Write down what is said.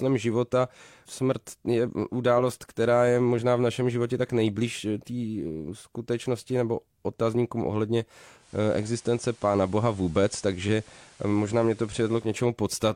života. Smrt je událost, která je možná v našem životě tak nejblíž té skutečnosti nebo otazníkům ohledně eh, existence Pána Boha vůbec, takže eh, možná mě to přijedlo k něčemu podstatnému,